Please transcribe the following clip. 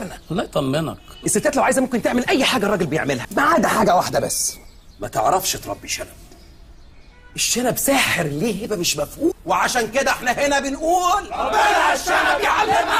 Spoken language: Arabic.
الله يطمنك الستات لو عايزه ممكن تعمل اي حاجه الراجل بيعملها ما عدا حاجه واحده بس ما تعرفش تربي شنب الشنب ساحر ليه هبه مش مفهومه وعشان كده احنا هنا بنقول ربنا